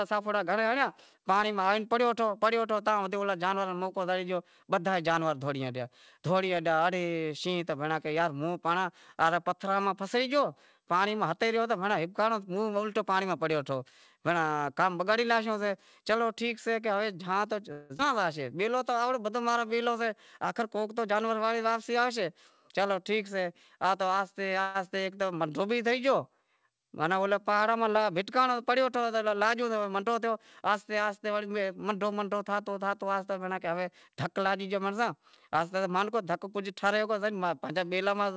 باپھوڑا گھنڑیئی ہنڑیا، پانڑی ماں پڑیو تو بدہا ئی جانور دہوڑی ہالیا، دہوڑی ہالیا تو اڑے، شینہں کہے یار ہوں تاں باہر پتھراں ماہ فاسے گیو پانڑی ماہ ہتے رہیو تو ہوں الٹو پانری ماہ پڑیو تھو۔ بھینڑیاں کام بگاڑی لاشیو سو۔ چلو ٹھیک سئے ہوے زاشیں تو چاں زانشیں بیلو تو بدہو ماں رو بیلو سئے آخر کوہک تہ جانور واپشی آوشے۔ چلو ٹھیک سئے، آہستے آہستے آخر منڈو بھی تھئی گیو آخر پہاڑاں ماں ہالتے منڈو بھی تھئی گیو، آہستے آہستے زاتو بھینڑاں ہوے دھک لاگی گیو بھینڑساں، دھک مان کو ٹھرے پسے بیلاں ماہ تو